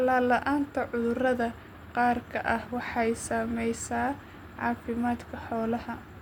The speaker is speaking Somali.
Tallaal la'aanta cudurrada gaarka ah waxay saamaysaa caafimaadka xoolaha.